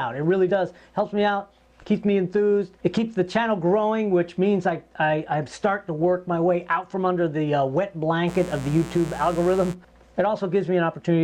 out. It really does. Helps me out keeps me enthused. It keeps the channel growing, which means I, I, I start to work my way out from under the uh, wet blanket of the YouTube algorithm. It also gives me an opportunity